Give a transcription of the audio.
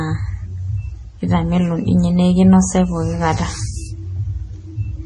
kitamelok doi ninye neeku kinosayu pooki kata .